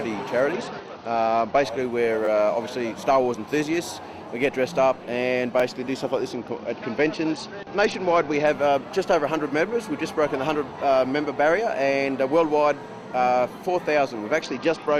charities. Uh, basically, we're uh, obviously Star Wars enthusiasts. We get dressed up and basically do stuff like this co at conventions. Nationwide, we have uh, just over 100 members. We've just broken the 100 uh, member barrier, and worldwide, uh, 4,000. We've actually just